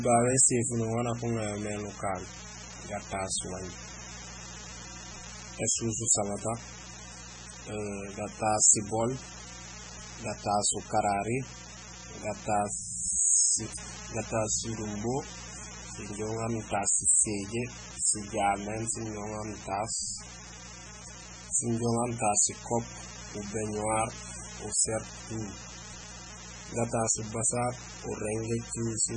babé éséfuno wanja uŋa yo nukaan: gataas waañ, ésus usamata, gataas sibool, gataas ukarari, gataas sirumbo, yo inja uŋa nutaas siséjee, sijaméén sinja uŋa nutaas, sinja uŋa nutaas sikop, ubéñuwar uséér tout gataas ubasa, uringééj tout